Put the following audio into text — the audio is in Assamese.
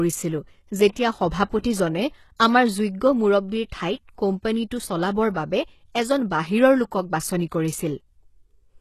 পৰিছিলো যেতিয়া সভাপতিজনে আমাৰ যোগ্য মুৰব্বীৰ ঠাইত কোম্পানীটো চলাবৰ বাবে এজন বাহিৰৰ লোকক বাছনি কৰিছিল।